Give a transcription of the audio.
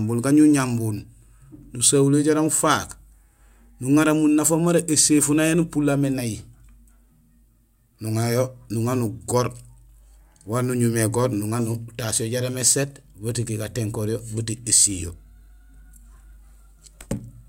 gañuñambun. Nusehul yo jaraam ufaak uŋaar munafahum mara éséfuno yayu yaan upulamé nay; nuŋayo nuŋa nugoor wan nuñumé égoor nuŋa nutaas yo jaraam éséét boot kindi gatinkoor yo boot ésiyo.